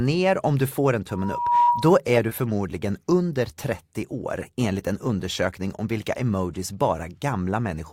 ner om du får en tummen upp? Då är du förmodligen under 30 år enligt en undersökning om vilka emojis bara gamla människor